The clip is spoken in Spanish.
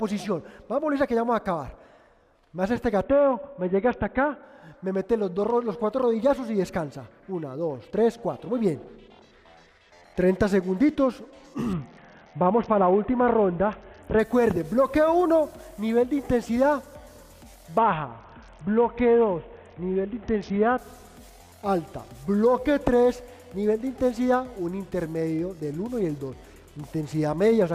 posición. Vamos Luisa que ya vamos a acabar. Me hace este gateo, me llega hasta acá, me mete los, dos, los cuatro rodillazos y descansa. Una, dos, tres, cuatro. Muy bien. 30 segunditos. Vamos para la última ronda. Recuerde, bloque 1, nivel de intensidad baja. Bloque 2, nivel de intensidad alta. Bloque 3, nivel de intensidad un intermedio del 1 y el 2. Intensidad media, o sea